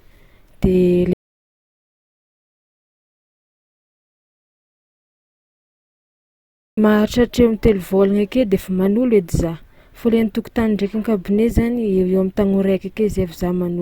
de le maharitraritra eo am'telo vôlagna ake de fa manolo edy za fo le an-tokotany ndraiky an-gabone eo ho eo am'taogno araiky ake zay vo za manolo